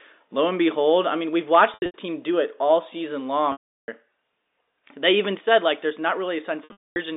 lo and behold, I mean, we've watched this team do it all season long where they even said like there's not really a sense of